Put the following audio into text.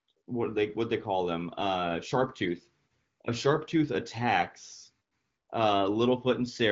what they what they call them, uh sharp tooth. A sharp tooth attacks uh Littlefoot and